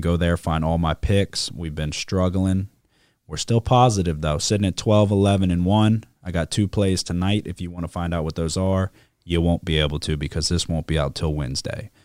go there, find all my picks. We've been struggling. We're still positive, though, sitting at 12, 11, and 1. I got two plays tonight. If you want to find out what those are, you won't be able to because this won't be out till Wednesday.